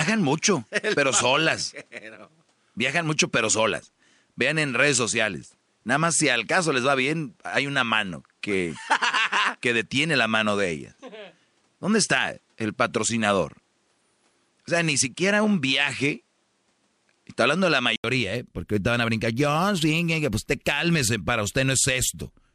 Viajan mucho, pero solas. Viajan mucho, pero solas. Vean en redes sociales. Nada más si al caso les va bien, hay una mano que, que detiene la mano de ellas. ¿Dónde está el patrocinador? O sea, ni siquiera un viaje. Está hablando de la mayoría, ¿eh? Porque ahorita van a brincar. Yo, sí, pues usted cálmese. Eh, para usted no es esto.